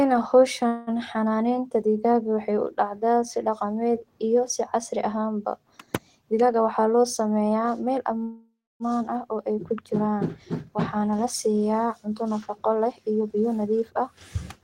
ku